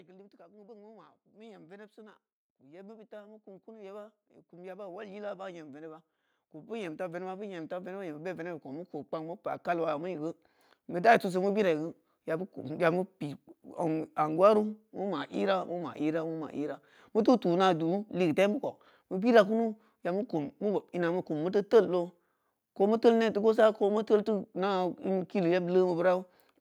keu limte khakin beun meu ma meu nyam venebsina keu yebmeu beudta meu kum kunu yeba kum yaba wal yila bah yeng veneba kum beu yemta veneba beu yem ta veneba yem beu be nebebi kou meu koo kpag meu pah kaliwa meu geu meu dai tusu meu birai geu ya meu kum ya meu kum ya meu plu ong anguwaru mu ma hira meu ma hira-meu ma hira meu teu keu tuna du’u ligie tamu kou meu bira kunu yameu kum meu bob in akum meu teu tel ko meu tel ne teu gosa ko meu tel teu ina in kili yeb le mebeu rai